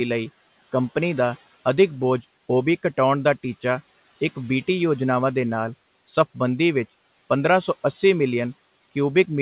ਲਈ ਕੰਪਨੀ ਦਾ ਅਧਿਕ ਬੋਝ ਓਬੀ ਕਟਾਉਣ ਦਾ ਟੀਚਾ ਇਕ ਬੀਟੀ ਯੋਜਨਾਵਾਂ ਦੇ ਨਾਲ ਸਫਬੰਦੀ ਵਿੱਚ ਪੰਦਰਾਂ ਸੌ ਅੱਸੀ ਮਿਲੀਅਨ ਕਿਊਬਿਕ